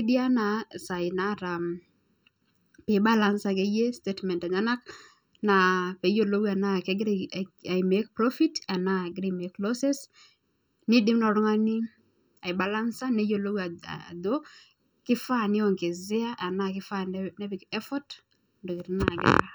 naa Isaac naata imbalance akeyie statement enyenak naa peeyiolou enaa kegira ai make profit enaa egira ai make loses neyiolou oltung'ani aibalansa neyiolou ajo kifaa neiongezea ashu kifaa nepik effort intokiting nagira